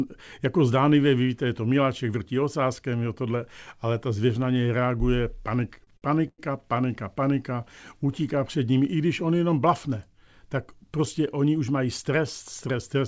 jako zdánlivě, vy víte, je to miláček, vrtí osázkem, jo, tohle, ale ta zvěř na něj reaguje, panik, panika, panika, panika, utíká před nimi, i když on jenom blafne tak prostě oni už mají stres, stres, stres,